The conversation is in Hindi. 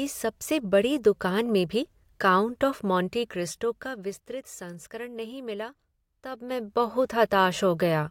की सबसे बड़ी दुकान में भी "काउंट ऑफ मोंटे क्रिस्टो" का विस्तृत संस्करण नहीं मिला तब मैं बहुत हताश हो गया।